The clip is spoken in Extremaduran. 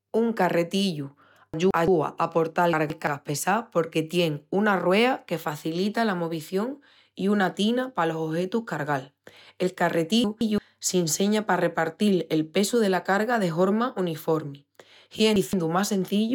Un carretillu ayúa a portal cargas pessás porque tien una ruea que facilita la movicion i una tina palos ojetus cargal. El carretillu s'inseña pa repartil el pesu dela carga de horma uniformi, hiziendu más sencillu